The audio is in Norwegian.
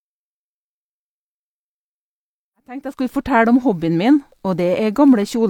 Jeg tenkte jeg skulle fortelle om hobbyen min, og det er gamle kjoler.